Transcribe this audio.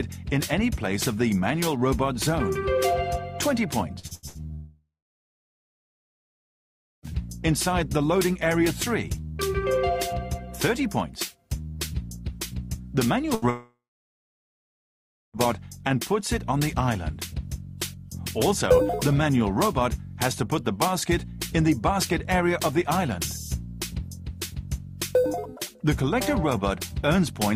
in any place of the manual robot zone. 20 points inside the loading area 3. 30 points. The manual and puts it on the island. Also, the manual robot has to put the basket in the basket area of the island. The collector robot earns points